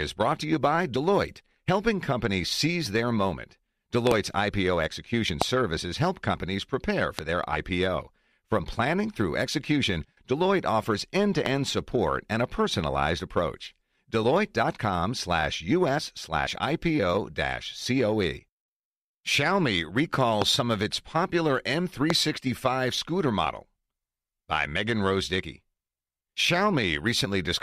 is brought to you by Deloitte, helping companies seize their moment. Deloitte's IPO execution services help companies prepare for their IPO. From planning through execution, Deloitte offers end-to-end support and a personalized approach. Deloitte.com slash US slash IPO dash COE. Xiaomi recalls some of its popular M365 scooter model by Megan Rose Dickey. Xiaomi recently